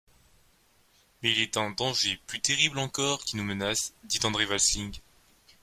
Mais il est un danger, plus terrible encore, qui nous menace! dit André Vasling.